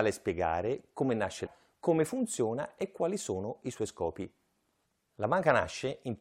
spiegare come nasce come funziona e quali sono i suoi scopi. La banca nasce in